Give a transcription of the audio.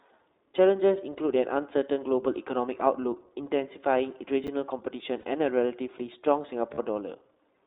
challenges include an uncertain global economic outlook intensifying regional competition and a relatively strong Singapore dollar